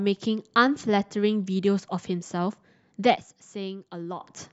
making unflattering videos of himself that's saying a lot